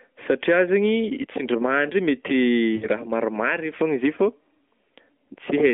satria zegny tsindrimandry ih mety raha marimarigny fô izy igny, fô tsy kay